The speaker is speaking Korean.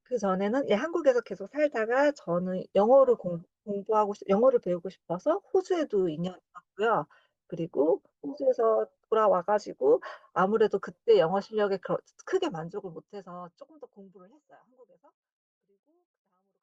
그 전에는 예, 한국에서 계속 살다가 저는 영어를 공, 부하고 영어를 배우고 싶어서 호주에도 2년 있었고요. 그리고 호주에서 돌아와가지고 아무래도 그때 영어 실력에 그렇- 크게 만족을 못해서 조금 더 공부를 했어요. 한국에서. 그리고 그 다음으로